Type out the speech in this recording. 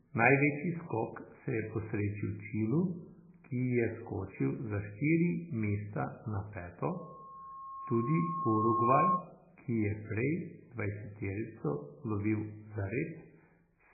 Največji skok se je posrečil Čilu, ki je skočil za štiri mesta na peto, tudi Urugvaj, ki je prej dvajseterico lovil za rep, se